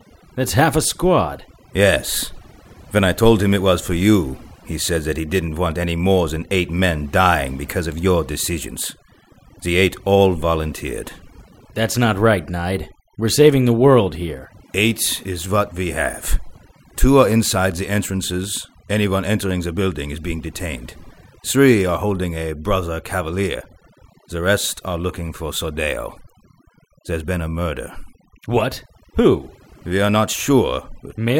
That's half a squad. Yes. When I told him it was for you, he says that he didn't want any more than eight men dying because of your decisions. The eight all volunteered. That's not right, Knight. We're saving the world here. Eight is what we have. Two are inside the entrances. Anyone entering the building is being detained. Three are holding a brother cavalier. The rest are looking for Sordeo. There's been a murder. What? Who? We are not sure. Male